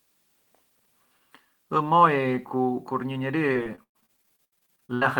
një bukur pasiat te mali,